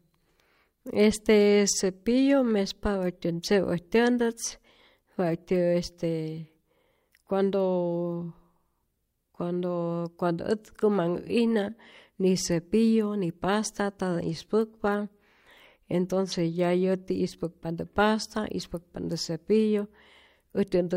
Este cepillo mespatä watyän ntze'u äjtyä ntätz, wa'tyä este cuando cuando cuando ät käma'ät'ijna ni cepillo ni pasta ntatä ispäkpa, entonce ya yäti ispäkpa'ntä pasta, ispäkpa'ntä cepillo äjtyä